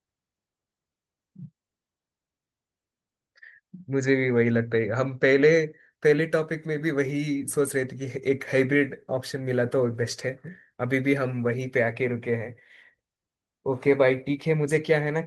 मुझे भी वही लगता है हम पहले पहले टॉपिक में भी वही सोच रहे थे कि एक हाइब्रिड ऑप्शन मिला तो बेस्ट है अभी भी हम वही पे आके रुके हैं ओके भाई ठीक है मुझे क्या है ना